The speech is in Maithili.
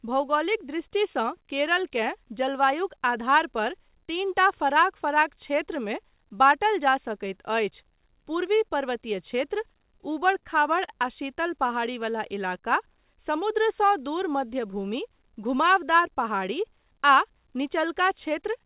भौगोलिक दृष्टिसँ, केरलकेँ जलवायुक आधारपर तीनटा फराक फराक क्षेत्रमे बाँटल जा सकैत अछि, पूर्वी पर्वतीय क्षेत्र, ऊबड़ खाबड़ आ शीतल पहाड़ी वला इलाका, समुद्रसँ दूर मध्य भूमि, घुमावदार पहाड़ी आ निचलका क्षेत्र,